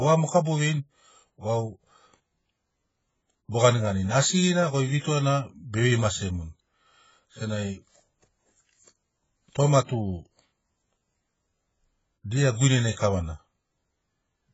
vamoka bo veini vau bo ganiganini asigina goi vito na be vei masemuni. Senagi toma tu dia guinenai kavana